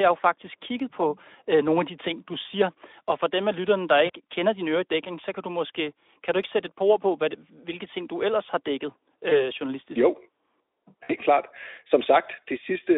jeg jo faktisk kigget på øh, nogle af de ting, du siger, og for dem af lytterne, der ikke kender din øredækning, så kan du måske, kan du ikke sætte et på, hvad, hvilke ting du ellers har dækket journalistisk? Jo, klart. Som sagt, de sidste